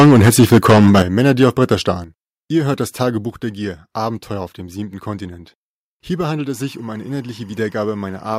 Moin und herzlich willkommen bei Männer, die auf Bretter starren. Ihr hört das Tagebuch der Gier, Abenteuer auf dem siebten Kontinent. Hierbei handelt es sich um eine inhaltliche Wiedergabe meiner